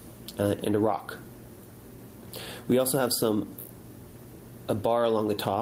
uh, and a rock. We also have some a bar along the top,